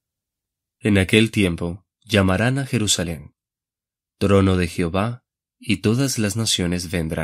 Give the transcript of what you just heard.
En aquel tiempo llamarán a Jerusalén, trono de Jehová, y todas las naciones vendrán